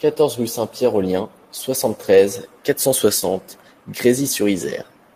quatorze rue Saint-Pierre Aux Liens, soixante-treize, quatre cent soixante, Grésy-sur-Isère